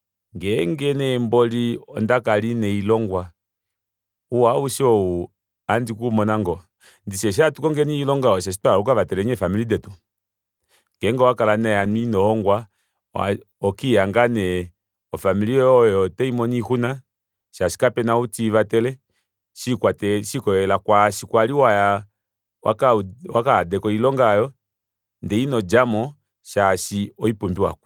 Ngeenge nee mboli ondakala inandilongwa ouwa aushe ou ohandi kuumona ngoo ndishi eshi hatu kongeni oilonga osheshi twahala oku kavatale ee famili detu ngenge owakala nee inolongwa ohokelihanga nee ofamili yoye oyo otaimono oixuna shaashi kapena ou teivatele shikolela kwaashi kwali waya wakahadeka oilonga aayo ndee i nodjamo shaashi oipumbiwa